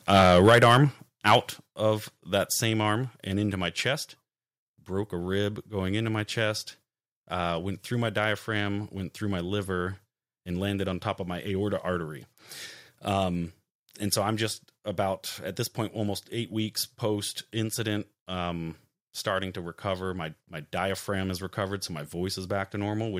uh, right arm out of that same arm and into my chest broke a rib going into my chest uh, went through my diaphragm went through my liver and landed on top of my aorta artery um, and so I'm just about at this point almost eight weeks post incident, um, starting to recover. My my diaphragm is recovered, so my voice is back to normal,